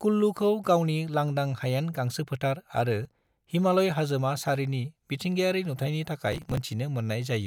कुल्लूखौ गावनि लांदां हायेन गांसोफोथार आरो हिमालय हाजोमा सारिनि मिथिंगायारि नुथायनि थाखाय मोनथिनो मोननाय जायो।